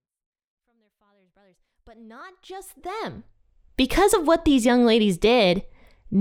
from their father's brothers, but not just them. Because of what these young ladies did,